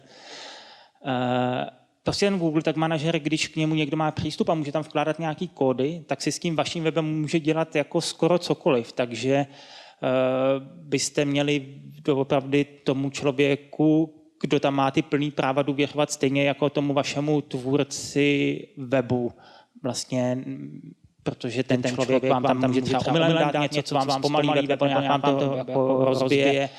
eh, si prostě ten Google Tag Manager, když k němu někdo má přístup a může tam vkládat nějaký kódy, tak si s tím vaším webem může dělat jako skoro cokoliv, takže e, byste měli doopravdy tomu člověku, kdo tam má ty plný práva důvěřovat, stejně jako tomu vašemu tvůrci webu vlastně protože ten člověk vám tam může třeba omylem dát něco, co vám zpomalí web, nebo nějak vám to jako rozbije.